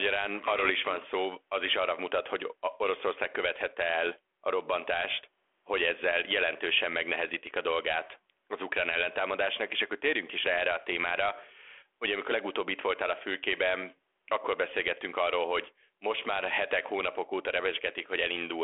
Magyarán arról is van szó, az is arra mutat, hogy Oroszország követhette el a robbantást, hogy ezzel jelentősen megnehezítik a dolgát az ukrán ellentámadásnak, és akkor térjünk is rá erre a témára, hogy amikor legutóbb itt voltál a fülkében, akkor beszélgettünk arról, hogy most már hetek, hónapok óta revesgetik, hogy elindul